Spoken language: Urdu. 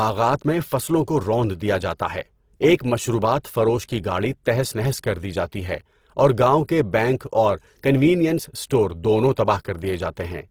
باغات میں فصلوں کو روند دیا جاتا ہے، ایک مشروبات فروش کی گاڑی تہس نہس کر دی جاتی ہے اور گاوٴں کے بینک اور کنوینئنس اسٹور دونوں تباہ کر دیے جاتے ہیں۔